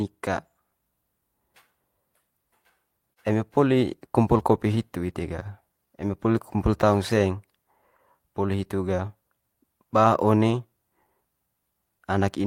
nika. Eme poli kumpul kope hitu ite ga eme poli kumpul taung seng, poli hitu ga ba one anak